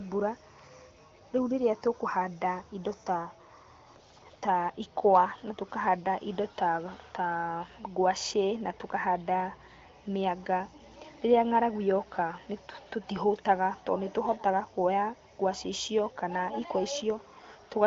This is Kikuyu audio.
mbura. Rĩu rĩrĩa tũkũhanda indo ta ikwa na tũkahanda indo ta ta ngwaci na tũkanada mĩanga, rĩrĩa ng'aragu yoka tũtihũtaga tondũ nĩ tũhotaga kuoya ngwaci icio kana ikwa icio